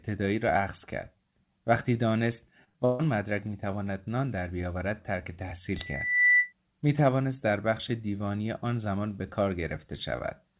ابتدایی را عکس کرد. وقتی دانست با آن مدرک میتواند نان در بیاورد ترک تحصیل کرد. میتوانست در بخش دیوانی آن زمان به کار گرفته شود.